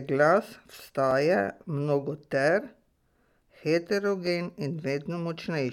glas vstaje mnogoter, heterogen in vedno močnejši.